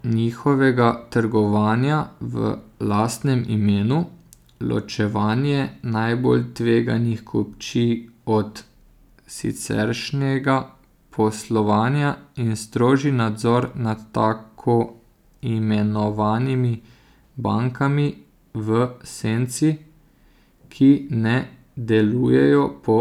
njihovega trgovanja v lastnem imenu, ločevanje najbolj tveganih kupčij od siceršnjega poslovanja in strožji nadzor nad tako imenovanimi bankami v senci, ki ne delujejo po